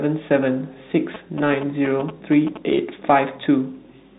seven six nine Zero three eight five two